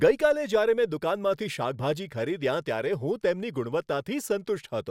ગઈકાલે જ્યારે મેં દુકાનમાંથી શાકભાજી ખરીદ્યા ત્યારે હું તેમની ગુણવત્તાથી સંતુષ્ટ હતો.